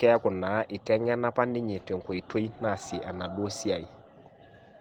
keaku na itengena apa ninye eniko peas enasiai